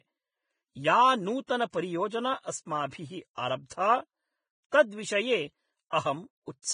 या नूतनपरियोजना अस्माभिः आरब्धा, तद्विषये अहम्